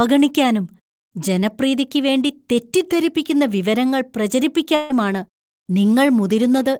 അവഗണിക്കാനും ജനപ്രീതിക്ക് വേണ്ടി തെറ്റിദ്ധരിപ്പിക്കുന്ന വിവരങ്ങൾ പ്രചരിപ്പിക്കാനുമാണ് നിങ്ങൾ മുതിരുന്നത്